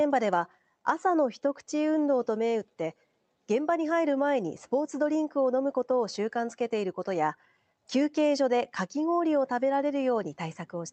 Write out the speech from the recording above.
場では朝の一口運動と銘打って現場に入る前にスポーツドリンクを飲むことを習慣づけていることや休憩所でかき氷を食べられるように対策をし